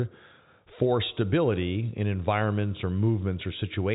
for stability in environments or movements or